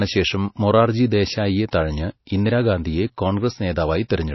മരണശേഷം മൊറാർജി ദേശായിയെ തഴഞ്ഞ് ഇന്ദിരാഗാന്ധിയെ കോൺഗ്രസ് നേതാവായി തിരഞ്ഞെടുത്തു.